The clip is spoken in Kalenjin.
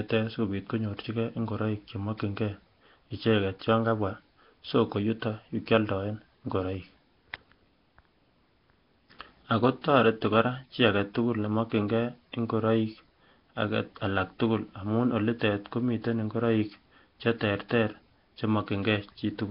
kounitet sikopit konyorchike ngoroik chemokyingee icheket yon kabwa soko yuton yukyoldoen ingoroik ako toreti kora chi aketugul nemokyingee ngoroik alak tugul amun olitet komii ngoroik cheterter chemokyingee chitugul.